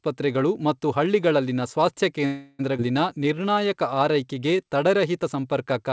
ಆಸ್ಪತ್ರೆಗಳು ಮತ್ತು ಹಳ್ಳಿಗಳಲ್ಲಿನ ಸ್ವಾಸ್ಥ್ಯ ಕೇಂದ್ರಗಳಲ್ಲಿನ ನಿರ್ಣಾಯಕ ಆರೈಕೆಗೆ ತಡೆರಹಿತ ಸಂಪರ್ಕಕ್ಕಾಗಿ